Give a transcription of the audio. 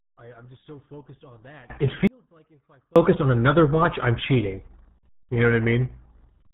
I, I'm just so focused on that. It feels focus on another watch, I'm cheating. You know what I mean?